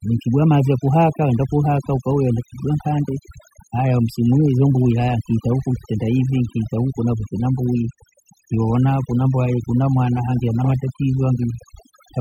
nkigwa maze kuhaka enda kuhaka ukauwe wende kugwa nkande, haya msimu wa hizo mbuya kita huku kitaenda hivi kitahuku nako kinambui, kioona kuna mbwai kuna mwana, hange na matatizo hange,